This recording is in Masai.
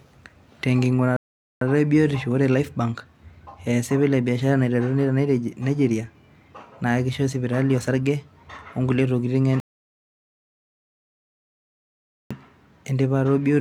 Tenkingurata e biotisho, ore Lifebank, aa esipil ebiashara naiteruni te Nigeria naakishoo sipitalini osarge onkulei tokitin etipata e